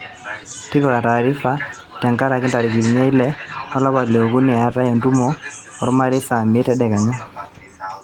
tipika taarifa tenkaraki ntarikini ile olapa liokuni eetai entumo ormarei saa miet tedekenya